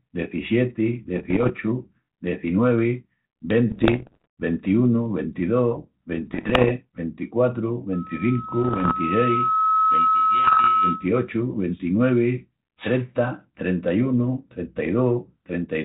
dezissieti, deziochu, dezinuevi, venti, ventiunu, ventidós, ventitrés, ventiquatru, venticincu, ventisseis, ventissieti, ventiochu, ventinuevi, trenta, trenta-i-unu, trenta-i-dos, trenta-i-tres,